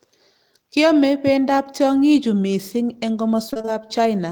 Kiame bendab tyong'ichu mising' eng' komoswekab China